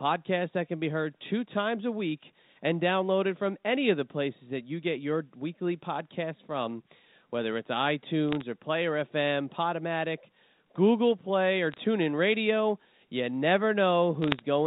podcast that can be heard two times a week and downloaded from any of the places that you get your weekly podcast from, whether it's iTunes or Player FM, Podomatic. Google Play or TuneIn Radio. You never know who's going